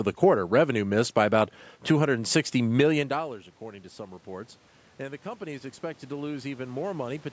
the quarter. Revenue missed by about $260 million, according to some reports. And the company is expected to lose even more money